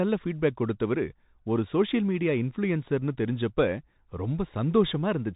நல்ல ஃபீட்பேக் கொடுத்தவரு ஒரு சோஷியல் மீடியா இன்ஃப்ளூயன்சர்னு தெரிஞ்சப்ப ரொம்ப சந்தோஷமா இருந்துச்சு.